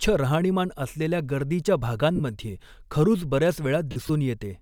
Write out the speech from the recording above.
राहणीमान असलेल्या गर्दीच्या भागांमध्ये खरुज बऱ्याच वेळा दिसून येते.